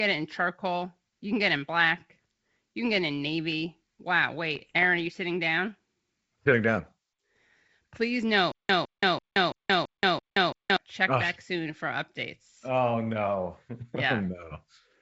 get it in charcoal. You can get it in black. You can get it in navy. Wow, wait. Aaron, are you sitting down? Sitting down. Please note, Check oh. back soon for updates. Oh no. Yeah. Oh, no.